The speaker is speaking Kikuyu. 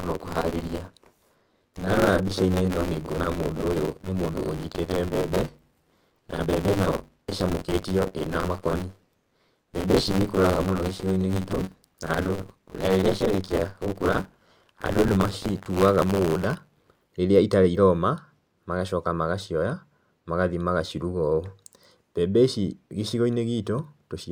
kũharĩria, na ndarora mbica inĩ ĩno nĩ gũona mũndũ ũyũ nĩ mũndũ ũnyitĩte mbembe, na mbembe ĩno ĩcamũkĩtio ĩna makoni. Mbembe ici nĩ ikũraga mũno gĩcigo inĩ gĩtũ, na andũ na rĩrĩa ciarĩkĩa gũkũra andũ nĩ macitũaga mũgũnda rĩrĩa ĩtarĩ ĩrooma, magacoka magacie oya magathĩe magacirũga ũũ. Mbembe ici gĩcigo inĩ gĩtũ